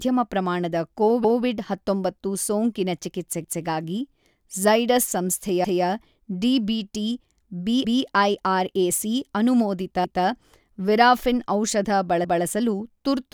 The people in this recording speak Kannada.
ಮಧ್ಯಮ ಪ್ರಮಾಣದ ಕೋವಿಡ್ ಹತೊಂಬತ್ತು ಸೋಂಕಿನ ಚಿಕಿತ್ಸೆಗಾಗಿ ಝೈಡಸ್ ಸಂಸ್ಥೆಯ ಡಿಬಿಟಿ ಬಿಐಆರ್ಎಸಿ ಅನುಮೋದಿತ ವಿರಾಫಿನ್ ಔಷಧ ಬಳಸಲು ತುರ್ತು